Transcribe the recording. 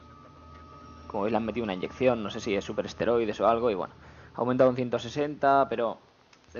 Como veis, le han metido una inyección, no sé si es esteroides o algo, y bueno, ha aumentado un 160, pero